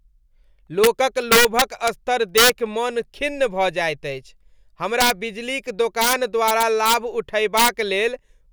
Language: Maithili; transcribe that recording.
लोकक लोभक स्तर देखि मन खिन्न भऽ जाइत अछि, हमरा बिजलीक दोकान द्वारा लाभ उठयबाक लेल